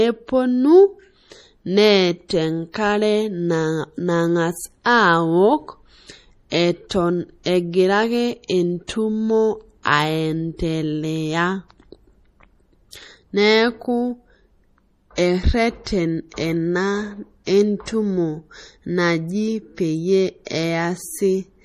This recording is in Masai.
teneponu neeta enkare nangasa aaok etom egira entumo aiendelea neaku ereten ena entumo naji peasi